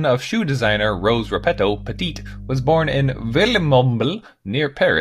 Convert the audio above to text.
of shoe designer Rose Repetto, Petit was born in Villemomble, near Paris.